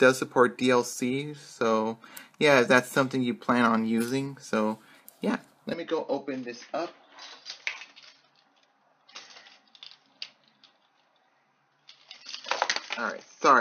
does support DLC, so yeah, that's something you plan on using, so yeah, let me go open this up. Alright, sorry,